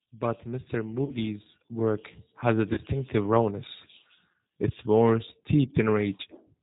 But Mr. Moody's work has a distinctive rawness; it's more steeped in rage.